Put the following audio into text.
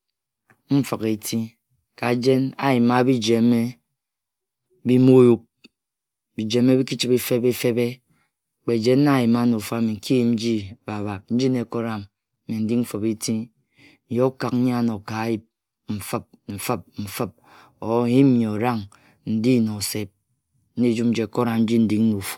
nfigh eti ka jen ayima biji eme bim oyub. Biji eme biki-chibhe febi-febe. Kpe jen na nyima na ofu-abhi nkiyim nji babhap. inyi na ekoram mme ndig nfigheti. N-yi okak nyi ano ka ayip nfip. nfip. nfip, or nyim nyi orang. ndi na osep. Na ejum nji ekoram nji ndigg na ofu.